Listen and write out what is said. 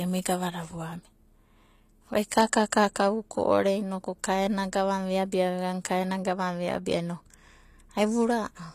Inoku ai kaka kaka vuko'ore inokai ka ena gavana veabia vegana ka ena gavana veabia inokai vura'au.